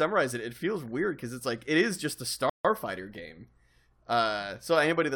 summarize it, it feels weird because it's like it is just a starfighter game. Uh, so anybody